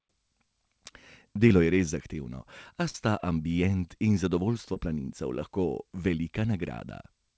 Delo je res zahtevno, a sta ambient in zadovoljstvo planincev lahko velika nagrada.